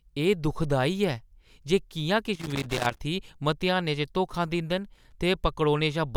एह्‌ दुखदाई ऐ जे किʼयां किश विद्यार्थी मतेहानें च धोखा दिंदे न ते पकड़ोने शा